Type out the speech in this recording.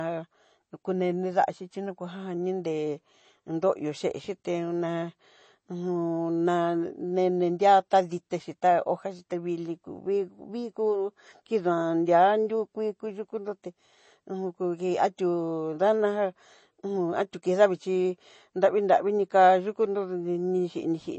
kuneni daxhichí nikojuajan ni nré nroyió chéxite ná uju ná nennría tá ditexhí tá hojá xhí té viliku ví vikó kidon nriá nriú kuii kutuku nroté uj kudí a ati'ó ndadanja un, ati'ó ke davii xhí nravi nravi ni ká yukú nró ni díxhi nixhí